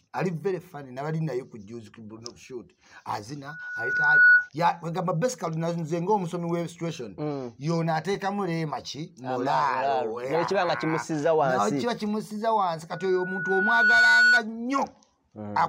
ali very funny nabali naye ku jusnokshot azina aleta hypo yagamba besikalnzenga omusomi we situation mm. yono ateekamu leema ki mulaalokiba ah. kimusiza wansi kati oyo omuntu omwagalanga nnyo mm.